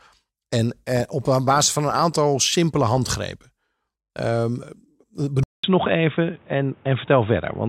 En op basis van een aantal simpele handgrepen. Ehm, benoem ze nog even en, en vertel verder.